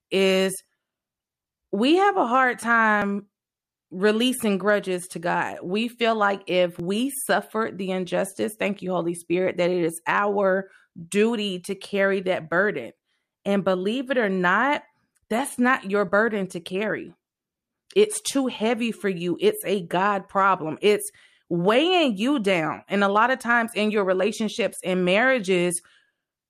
is we have a hard time releasing grudges to God. We feel like if we suffered the injustice, thank you, Holy Spirit, that it is our duty to carry that burden. And believe it or not, that's not your burden to carry. It's too heavy for you. It's a God problem. It's weighing you down. And a lot of times in your relationships and marriages,